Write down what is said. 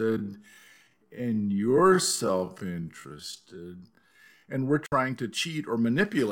and you're self interested, and we're trying to cheat or manipulate